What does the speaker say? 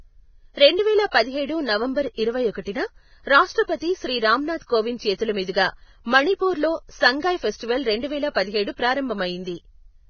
రెండువేల పదిహేడు నవంబర్ ఇరవై ఒకటిన రాష్ట్రపతి శ్రీ రామ్ నాథ్ కోవింద్ చేతులమీదుగా మణిపూర్లో సంగాయ్ ఫెస్టివల్ రెండువేల పదిహేడు ప్రారంభమయ్యింది.